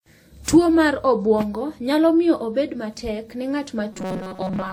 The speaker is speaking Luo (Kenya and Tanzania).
Tuwo mar obwongo nyalo miyo obed matek ne ng’at ma tuono omako